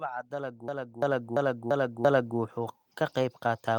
Kobaca dalaggu waxa uu ka qayb qaataa